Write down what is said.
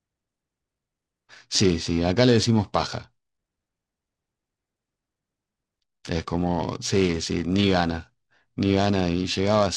sí, sí, acá le decimos paja. Es como, sí, sí, ni gana, ni gana. Y llegaba